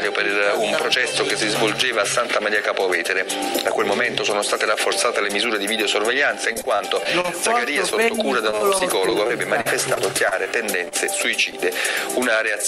per un processo che si svolgeva a Santa Maria Capoveta combattere. Da quel momento sono state rafforzate le misure di videosorveglianza in quanto Zaccaria sotto cura da uno psicologo avrebbe manifestato chiare tendenze suicide. Una